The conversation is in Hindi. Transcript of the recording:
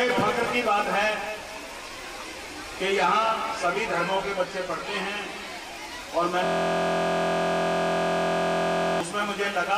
फख्र की बात है कि यहाँ सभी धर्मों के बच्चे पढ़ते हैं और मैंने उसमें मुझे लगा